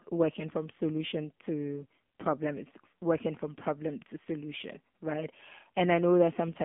working from solution to problem it's working from problem to solution right and i know that sometimes